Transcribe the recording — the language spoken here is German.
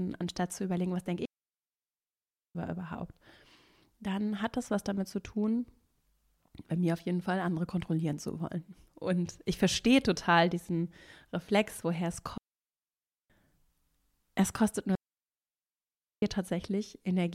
anstatt zu überlegen, was denke darüber überhaupt, dann hat das was damit zu tun, bei mir auf jeden Fall, andere kontrollieren zu wollen. Und ich verstehe total diesen Reflex, woher es kommt. Es kostet nur dir tatsächlich Energie